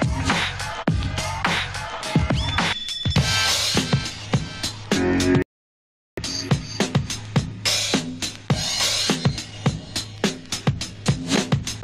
Ah!